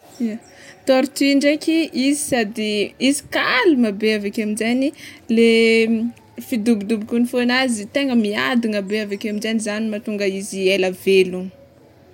Ia, tortue ndraiky izy sady izy kalma be aveke aminjegny le fidobodobokin'ny fonazy tegna miadagna be aveke amizay zagny mahatonga izy ela velogna.